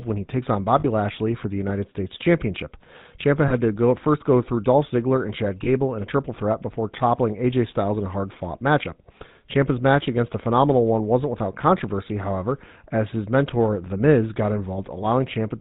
when he takes on Bobby Lashley for the United States Championship. Ciampa had to go first go through Dolph Ziggler and Chad Gable in a triple threat before toppling AJ Styles in a hard-fought matchup." Ciampa's match against the phenomenal one wasn't without controversy, however, as his mentor, The Miz, got involved, allowing Ciampa